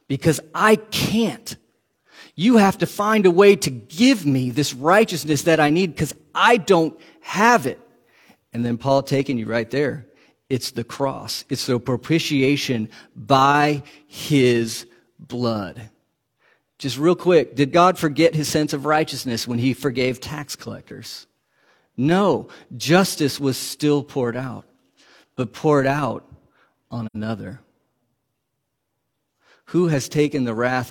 because I can't. You have to find a way to give me this righteousness that I need because I don't have it. And then Paul taking you right there. It's the cross, it's the propitiation by his blood. Just real quick, did God forget his sense of righteousness when he forgave tax collectors? No, justice was still poured out, but poured out on another. Who has taken the wrath